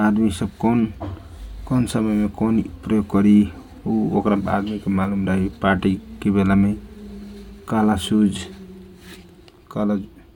आदमी सब कौन समयमे कौन प्रयोग करी उसब के थाह होवेला जैसे की पार्टी मे काला सुज प्रयोग कयल जाला ।